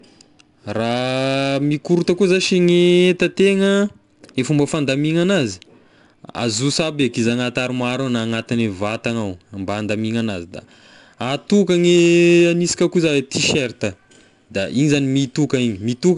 Raha mikorota koa zashy gne enta tegna, e fomba fandamigna anazy azoso aby eky izy agnaty armoara ao na anatine vata agnao mba andamignana azy, da atokagny haninsika koa za tiserta, da e zagny mitoka igny, mitoka